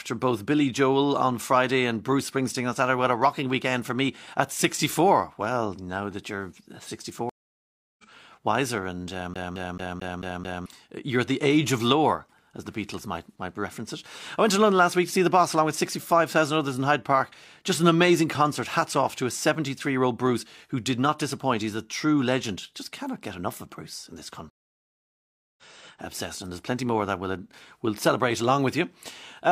both Billy Joel on Friday and Bruce Springsteen on Saturday. What a rocking weekend for me at 64. Well, now that you're 64, wiser, and um, you're at the age of lore as the Beatles might, might reference it. I went to London last week to see the boss along with 65,000 others in Hyde Park. Just an amazing concert. Hats off to a 73 year old Bruce who did not disappoint. He's a true legend. Just cannot get enough of Bruce in this country, obsessed, and there's plenty more that we'll, we'll celebrate along with you.